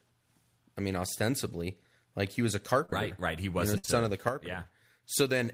I mean, ostensibly, like he was a carpenter. Right, right. He wasn't you know, the son a, of the carpenter. Yeah. So then,